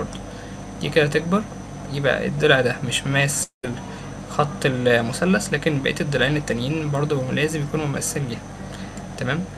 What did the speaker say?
دي كده تكبر يبقى الضلع ده مش ماس للخط المثلث لكن بقية الضلعين التانيين برضو لازم يكونوا مماسين ليها تمام